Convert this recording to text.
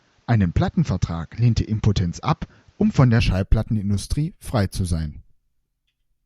Einen Plattenvertrag lehnte Impotenz ab, um von der „Schallplattenindustrie frei zu sein“.